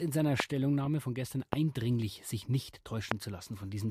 in seiner Stellungnahme von gestern eindringlich, sich nicht täuschen zu lassen von diesen